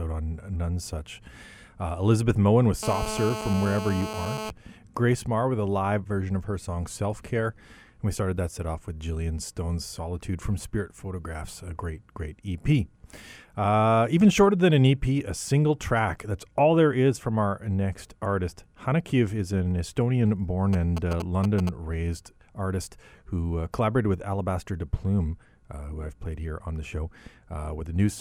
out on Nonesuch. Uh, Elizabeth Moen with Soft Serve from Wherever You Aren't. Grace Marr with a live version of her song Self Care. And we started that set off with Jillian Stone's Solitude from Spirit Photographs, a great, great EP. Uh, even shorter than an EP, a single track. That's all there is from our next artist. Hanna is an Estonian born and uh, London raised artist who uh, collaborated with Alabaster de Plume. Uh, who I've played here on the show, uh, with a new